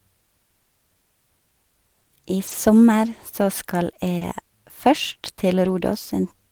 I sommer så skal jeg først til Rhodos en